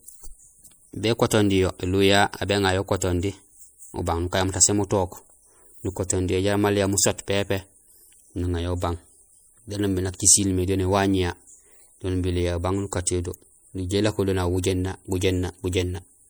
békotondi yo, éliw yayu aw béŋa yo ukotondi ubang, nukanyo mutaséén mutook, nukotondi yo jaraam maal yo musoot pépé, nuŋa yo ubang daan umimé dan nak jisiil mé. Néwaañ ya nubil yo ébang nukaat yo do. Néjuhé éléko do naw gujééna, gujééna, gujééna